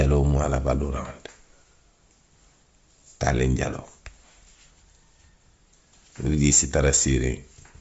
jaloo mu a la baluuraŋo le ti. taaliŋ jaloo, i niŋ si tara siiriŋ. i